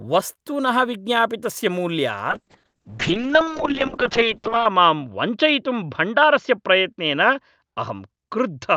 वस्तुनः विज्ञापितस्य मूल्यात् भिन्नं मूल्यं कथयित्वा मां वञ्चयितुं भण्डारस्य प्रयत्नेन अहं क्रुद्धः